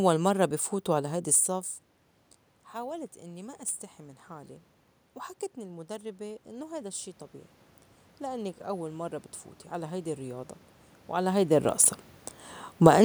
أوّل مرّة بي فوتو على هيدي الصّف، حاولت إنّي ما- إستحي من حالي وحكتني المُدرّبة إنّو هيدا الشّي طبيعي لإنّك أوّل مرّة بتفوتي على هيدي الرّياضة وعلى هيدي الرّئصة ومَا